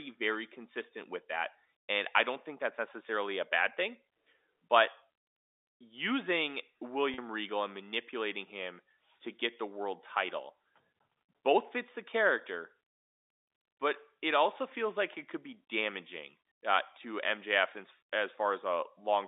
very consistent with that. And I don't think that's necessarily a bad thing, but using William Regal and manipulating him to get the world title both fits the character, but it also feels like it could be damaging uh, to MJF as, as far as a long